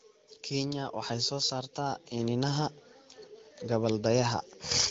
Kenya waxay soo saartaa iniinaha gabbaldayaha.